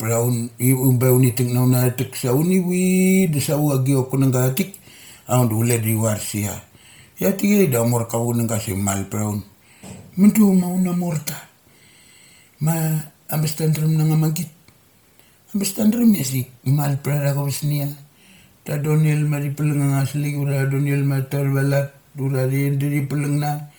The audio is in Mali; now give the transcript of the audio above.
pthaun. I un be uni tok na una tek sa uni vi dasa vuk gai kun angga atik auk du cule da thi varus, ithatikiai da amorka ava chunang ga sai mai piha un. Mududam auth morta ma ambes tadrem nangit. Abes tadrem ia mal pth a tha chusnia. Ta todel mathi pulang anga slik uratha donel ma thatu athava lat tatet da thiplung na